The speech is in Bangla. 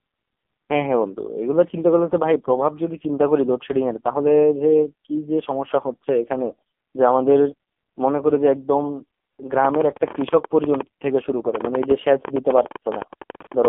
হ্যাঁ হ্যাঁ বন্ধু এগুলো চিন্তা করলে তো ভাই প্রভাব যদি চিন্তা করি লোডশেডিং এর তাহলে যে কি যে সমস্যা হচ্ছে এখানে যে আমাদের মনে করে যে একদম গ্রামের একটা কৃষক পর্যন্ত থেকে শুরু করে মানে এই যে সেচ দিতে পারতেছে না ধরো